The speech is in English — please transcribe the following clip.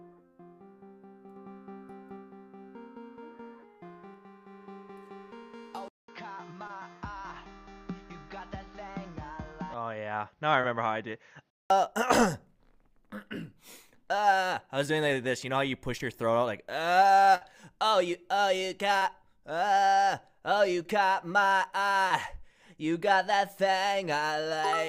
Oh yeah, now I remember how I did. Uh, uh, I was doing like this. You know how you push your throat out, like uh, oh you, oh you got, uh, oh you caught my eye. You got that thing I like.